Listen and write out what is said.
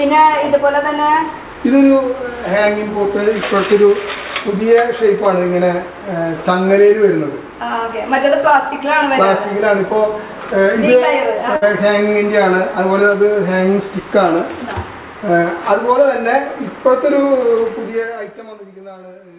പിന്നെ ഇതുപോലെ തന്നെ ഇതൊരു ഹാങ്ങിങ് പോട്ട് ഇപ്പോഴത്തെ ഒരു പുതിയ ഷേപ്പാണ് ഇങ്ങനെ ചങ്ങലയിൽ വരുന്നത് പ്ലാസ്റ്റിക്കിലാണ് പ്ലാസ്റ്റിക്കിലാണ് ഇപ്പോ ഇത് ഹാങ്ങിൻ്റെ ആണ് അതുപോലെ അത് ഹാങ് സ്റ്റിക്കാണ് അതുപോലെ തന്നെ ഇപ്പോഴത്തെ ഒരു പുതിയ ഐറ്റം വന്നിരിക്കുന്നതാണ്